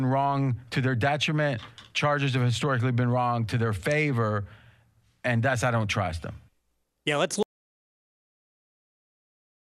wrong to their detriment. Chargers have historically been wrong to their favor. And that's, I don't trust them. Yeah, let's look